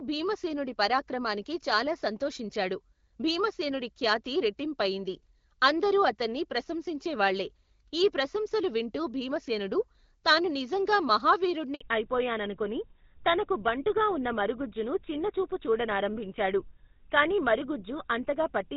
భీమసేనుడి పరాక్రమానికి చాలా సంతోషించాడు. భీమసేనుడి ఖ్యాతి రెట్టింపయింది. అందరూ అతన్ని ప్రశంసించే వాళ్లే. ఈ ప్రశంసలు వింటూ భీమసేనుడు తాను నిజంగా మహావీరుణ్ణి అయిపోయాననుకుని, తనకు బంటుగా ఉన్న మరుగుజ్జును చిన్నచూపు చూడ నారంభించాడు, కాని మరగుజ్జు అంతగా